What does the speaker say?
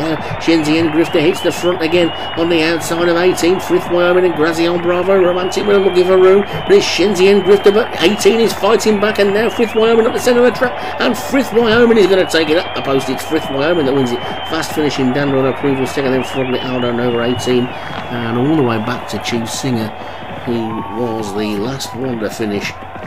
now Shenzi Engrifter hits the front again on the outside of 18. Frith Wyoming and Grazion Bravo. Romantic Miller looking for room, but it's Shenzi Engrifter. But 18 is fighting back, and now Frith Wyoming up the centre of the track, and Frith Wyoming is going to take it up the post. It's Frith Wyoming that wins it. Fast finishing Dan Rod approval second, then Froglet Aldo Nova 18 and all the way back to Chief Singer who was the last one to finish